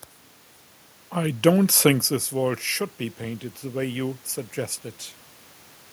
I don't think this wall should be painted the way you suggested.